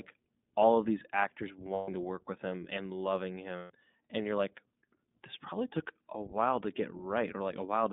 like all of these actors wanting to work with him and loving him, and you're like, this probably took a while to get right or like a while to